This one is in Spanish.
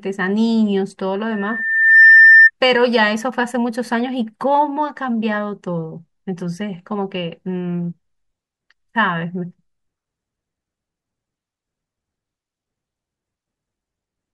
a niños, todo lo demás pero ya eso fue hace muchos años y cómo ha cambiado todo. Entonces, como que, mm, ¿sabes? Me-